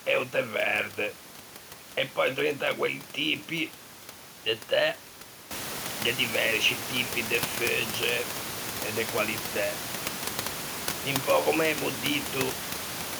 e o té verde, e pöi drento à quelli tipi de té gh'é diversci tipi de feugge e de qualitæ, un pö comme emmo dito